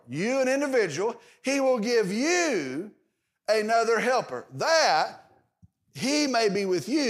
You, an individual, he will give you another helper that he may be with